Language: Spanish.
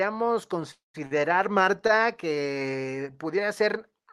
podríamos considerar, Marta, que pudiera ser